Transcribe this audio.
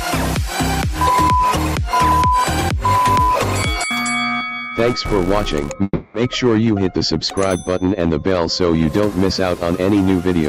Thanks for watching. Make sure you hit the subscribe button and the bell so you don't miss out on any new videos.